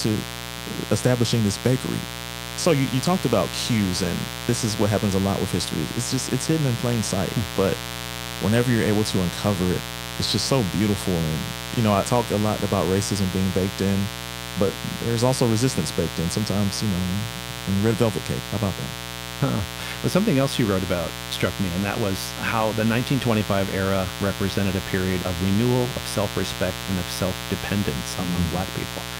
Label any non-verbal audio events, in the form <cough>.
to uh, establishing this bakery. So you, you talked about cues, and this is what happens a lot with histories. It's just it's hidden in plain sight, hmm. but whenever you're able to uncover it, it's just so beautiful. And you know, I talk a lot about racism being baked in, but there's also resistance baked in. Sometimes, you know, in in red velvet cake. How about that? Huh. <laughs> Well, something else you wrote about struck me, and that was how the 1925 era represented a period of renewal, of self respect, and of self dependence among mm. Black people.